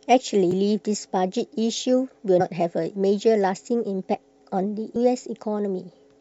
actually believe this budget issue will not have A major lasting impact on the U S economy